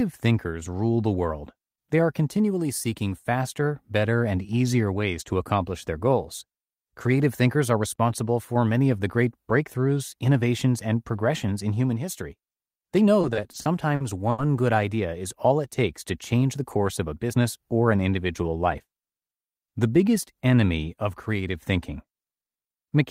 thinkers rule the world. They are continually seeking faster, better, and easier ways to accomplish their goals. Creative thinkers are responsible for many of the great breakthroughs, innovations, and progressions in human history. They know that sometimes one good idea is all it takes to change the course of a business or an individual life. The biggest enemy of creative thinking.